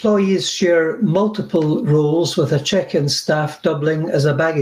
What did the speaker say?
Employees share multiple roles with a check-in staff doubling as a baggage